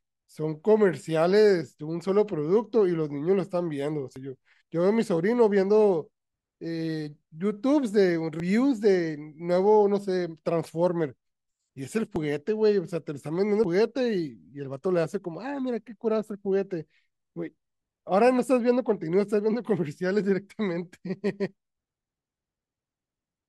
son comerciales de un solo producto y los niños lo están viendo, o sea, yo, yo veo a mi sobrino viendo eh, YouTubes de reviews de nuevo, no sé, Transformer y es el juguete, güey. O sea, te lo están vendiendo juguete y, y el vato le hace como, ah, mira, qué curado es el juguete. Güey, ahora no estás viendo contenido, estás viendo comerciales directamente.